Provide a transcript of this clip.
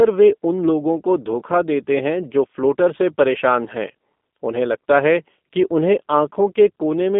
वे उन लोगों को धोखा देते हैं जो फ़्लोटर से परेशान हैं, उन्हें लगता है कि उन्हें आँखों के कोने में